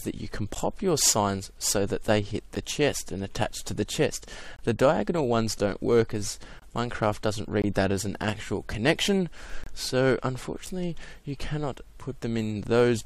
that you can pop your signs so that they hit the chest and attach to the chest. The diagonal ones don't work as Minecraft doesn't read that as an actual connection so unfortunately you cannot put them in those